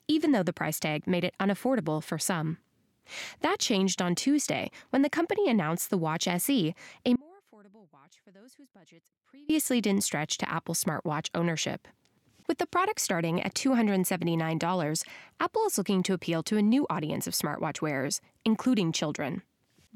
even though the price tag made it unaffordable for some. That changed on Tuesday when the company announced the Watch SE, a previously didn't stretch to Apple smartwatch ownership. With the product starting at $279, Apple is looking to appeal to a new audience of smartwatch wearers, including children.